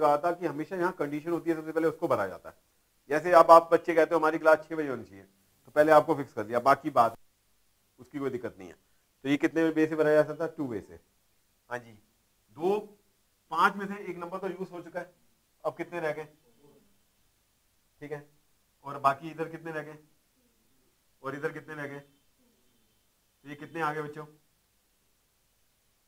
कहा था कि हमेशा यहाँ कंडीशन होती है सबसे पहले उसको भरा जाता है जैसे अब आप बच्चे कहते हो हमारी क्लास छः बजे होनी चाहिए तो पहले आपको फिक्स कर दिया बाकी बात उसकी कोई दिक्कत नहीं है तो ये कितने वे से भराया जाता था टू वे से हाँ जी दो पाँच में से एक नंबर तो यूज़ हो चुका है अब कितने रह गए ठीक है और बाकी इधर कितने रह गए और इधर कितने रह गए तो ये कितने आगे बच्चों